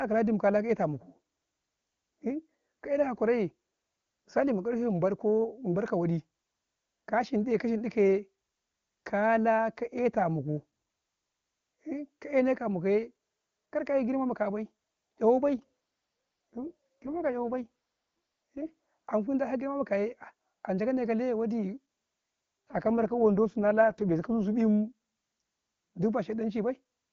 ka ladi kwa rageta mukuu, ka eh ne a kware yee misali ma ǩarfe ba ɗk0 baɗ ka waɗi, ka shin ɗe, ka shin ɗi ka yee kalaa ka eh tuku ma muku ka eh neka muka yee, kar ka'eh girma ma ka bay 'yawa bay, ankum kagirma makaye ankum kagirma ma kaye ka ne kau kwai wa wa ɗi yakau mar kau wanda su naa laa ta ნe kansu bii giɗ ba shaiɗanci bane